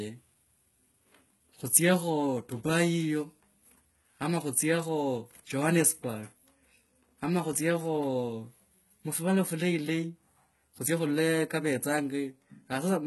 khutsiekho dubai hiyo ama khutsiekho johannesburg ama khutsiekho mufuvala fulayi layi khutsie khulole kavetsangeya aah sasa